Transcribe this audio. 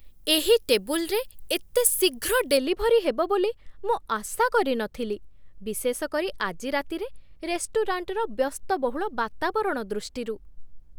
ଏହି ଟେବୁଲ୍‌ରେ ଏତେ ଶୀଘ୍ର ଡେଲିଭରି ହେବ ବୋଲି ମୁଁ ଆଶା କରିନଥିଲି, ବିଶେଷ କରି ଆଜି ରାତିରେ ରେଷ୍ଟୁରାଣ୍ଟର ବ୍ୟସ୍ତବହୁଳ ବାତାବରଣ ଦୃଷ୍ଟିରୁ।